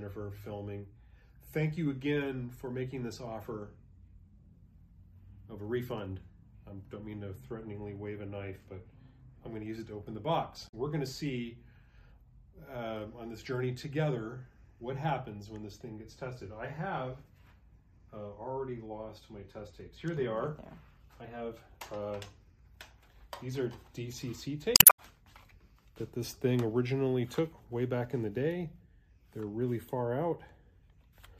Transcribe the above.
Jennifer, filming. Thank you again for making this offer of a refund. I don't mean to threateningly wave a knife, but I'm going to use it to open the box. We're going to see uh, on this journey together what happens when this thing gets tested. I have uh, already lost my test tapes. Here they are. I have, uh, these are DCC tapes that this thing originally took way back in the day. They're really far out.